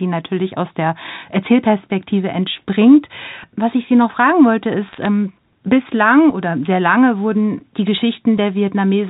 die natürlich aus der Erzählperspektive entspringt. Was ich Sie noch fragen wollte, ist, ähm, bislang oder sehr lange wurden die Geschichten der vietnamesischen